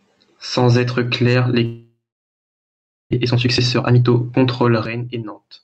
Sans être clercs les et son successeur Amitto contrôlent Rennes et Nantes.